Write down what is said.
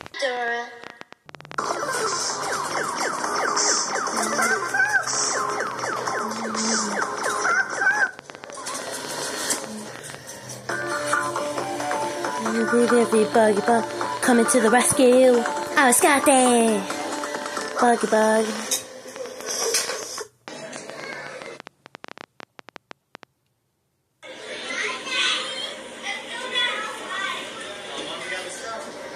Dora. Every buggy bug coming to the rescue. I was got there.